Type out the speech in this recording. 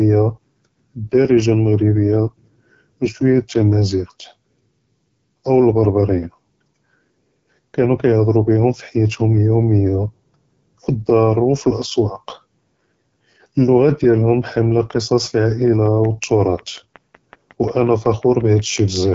א-דארג׳ה אלמגרביה ו שוויא ד תאמאזיג׳ת, או אלברבריה, כאנו כאיהדרו בהם פחיאת-הום אליומיה, פ-א-דאר או פ-אלאסואק, אללוע׳את דיאל-הום חאמלה קצאץ אלעאילה ו אלתראת׳ ו אנא פח׳ור בהאד שִי בזזאף.